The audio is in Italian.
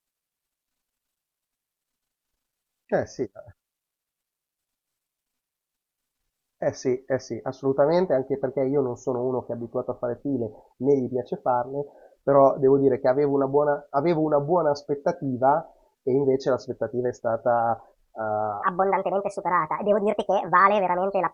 Eh sì, Eh sì, eh sì, assolutamente, anche perché io non sono uno che è abituato a fare file, né gli piace farle, però devo dire che avevo una buona, avevo una buona aspettativa e invece l'aspettativa è stata eh, abbondantemente superata e devo dirti che vale veramente la